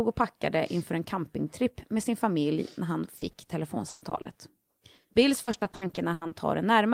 och packade inför en campingtripp med sin familj när han fick telefonsamtalet. Bills första tanke när han tar en närmare